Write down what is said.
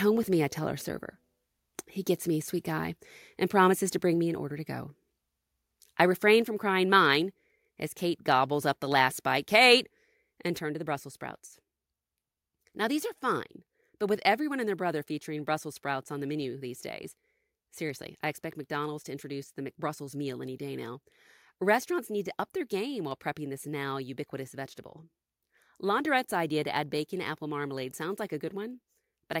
home with me, I tell our server. He gets me, sweet guy, and promises to bring me an order to go. I refrain from crying mine as Kate gobbles up the last bite, Kate, and turn to the Brussels sprouts. Now, these are fine, but with everyone and their brother featuring Brussels sprouts on the menu these days, seriously, I expect McDonald's to introduce the McBrussels meal any day now. Restaurants need to up their game while prepping this now ubiquitous vegetable. Launderette's idea to add bacon apple marmalade sounds like a good one, but I